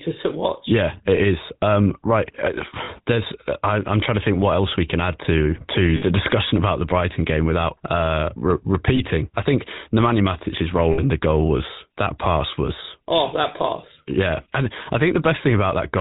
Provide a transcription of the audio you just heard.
to, to watch. Yeah, it is. Um, right. Uh, there's, I, am trying to think what else we can add to to the discussion about the Brighton game without uh, re- repeating. I think Nemanja Matic's role in the goal was that pass was. Oh, that pass. Yeah. And I think the best thing about that